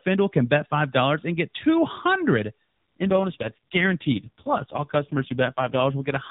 FanDuel can bet $5 and get 200 in bonus bets guaranteed. Plus, all customers who bet $5 will get